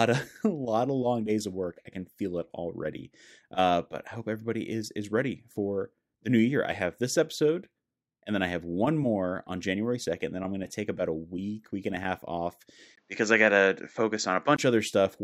of a lot of long days of work. I can feel it already. Uh, but I hope everybody is is ready for the new year. I have this episode and then I have one more on January 2nd. Then I'm going to take about a week, week and a half off because I got to focus on a bunch of other stuff